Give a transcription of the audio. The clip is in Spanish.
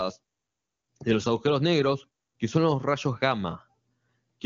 de los agujeros negros, que son los rayos gamma, que